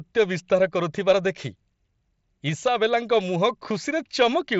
ବିସ୍ତାର କରୁଥିବାର ଦେଖି ଇସାବେଲାଙ୍କ ମୁହଁ ଖୁସିରେ ଚମକି